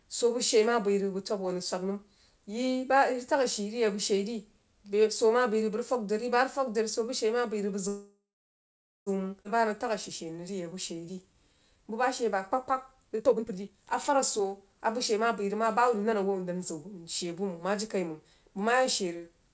Swoh buh shei mah bəi rig bəg twab hwo nəng swag nəm yi bah ayi rig tag shii rig yah bəg shei ri bəg swoh mah bəi rig yi rig fag dori ri bah rig fag dori swoh mah bəi rig bəg ziu mang nəng bah a nəng tag ashii she nəng rig yag bəg sheí ri buh bah she abakpig-kpag rig təu agunpər ri afar soo a buh shei mah bəi rig mah bah hubbi rig nen awou n ziu nshei buh mang mah jirikaimang jəg mah ya shei rig